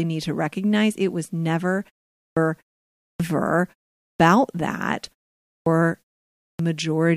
need to recognize it was never, ever, ever about that for majority